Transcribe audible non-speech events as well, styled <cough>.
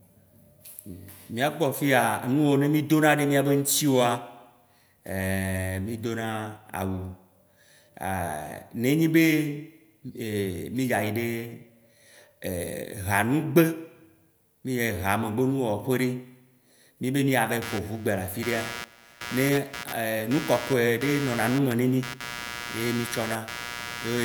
Miagbɔ fiya, nuyiwo midona ɖe miabe ŋtiwoa: ein midona awu <hesitation> nenye be <hesitation> mi ya yi ɖe <hesitation> hanugbe, mi ya yi hame be nu wɔƒeɖe, mi be mia ƒo ʋu gbe le afi ɖea, ne <hesitation> nu kɔkɔe ɖe nɔna nu me ne mi, ye mi tsɔ na. Ye